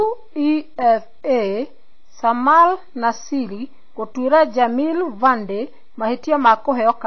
UEFA: Samir Nasri gũtuĩra Jamie Vardy mahĩtia ma kũheo